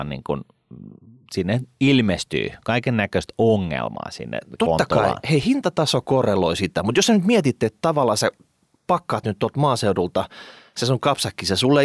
niin kuin sinne ilmestyy kaiken näköistä ongelmaa sinne Totta kontolaan. kai, hei hintataso korreloi sitä, mutta jos sä nyt mietitte, että tavallaan sä pakkaat nyt tuot maaseudulta se sun kapsakki, se sulle